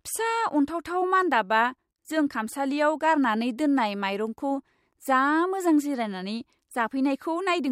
फिसा अनथावथाव मान्दाबआ जों खामसालियाव गारनानै दोन्नाय माइरंखौ जा मोजां जिरायनानै जाफैनायखौ